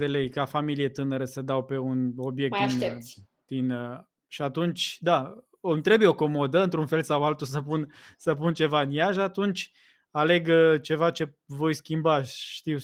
de lei ca familie tânără să dau pe un obiect Mai din, din uh, și atunci, da, îmi trebuie o comodă, într-un fel sau altul, să pun, să pun ceva în ea și atunci aleg uh, ceva ce voi schimba, știu